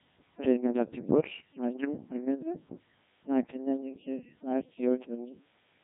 ore nena tipot naajung orngejep naa kenyaanyukie natii olchoni